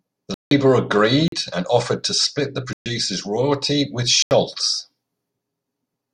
The label agreed, and offered to split the producer's royalty with Scholz.